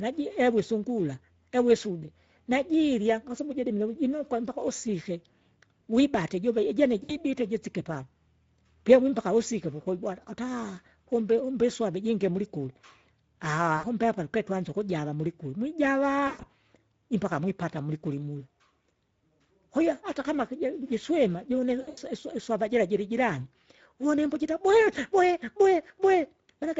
naji ewu isungura, ewu isube, najirya kwasabu jilimire wujinokwa mpaka usike, wibate ijuve ijene jibite jisike pala, pyevumpaka wisike kukubwara kuta kumbe umbe iswava ijingi mulikule, kumbe hapa luke twanze ukujava mulikulu mwijava, impaka mwipata mulikuli mula. Kwahiyo hatakama kije jiswima june iswa- iswa- iswava jira jirijirani, uwona imbwa jita, manake